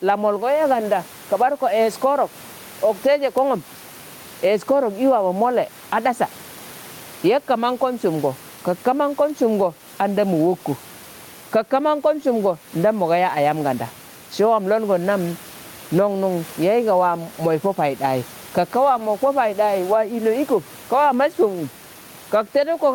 la molgo yạan ganda, ka ɓaduko ẹzz korok ọk taije kongum ezz korok ị waamo molle a ɗasa. yak ka mankom sumgo, kak ka mankom sumgo, a̱ndam mo wokko kak ka mankom sumgo ndam mo ga yạak ayam ganda, se wạam longon nam non- non yaiga waam moyi Po Paiɗayi kak ka waa mok Po Paiɗai, wa ille iko ka wa mas Po mum, kak teduk ko